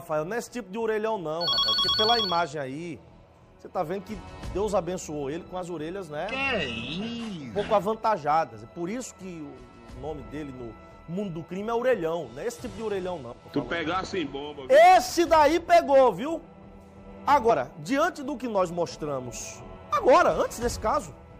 Rafael, não é esse tipo de orelhão não, Rafael, porque pela imagem aí, você tá vendo que Deus abençoou ele com as orelhas, né? Que é isso? Um pouco avantajadas. É por isso que nome dele no mundo do crime é orelhão. Não é esse tipo de orelhão, não. Tu pegasse em bomba. Viu? Esse daí pegou, viu? Agora, diante do que nós mostramos, agora, antes desse caso,